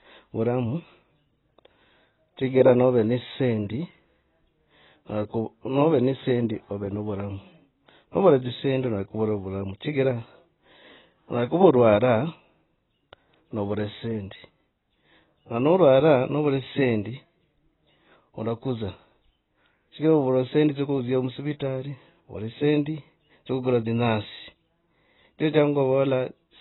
vuramu chigira nove ne dzisendi agui nove ne dzisendi orakura vuramu chigira wakuva orwara novura dzisendi. na norwara novura dzisendi orakuza chigira ovura dzisendi dzya kudzia musivitari. ovura dzisendi dzya kugura dzinyasi cho changa ovolaa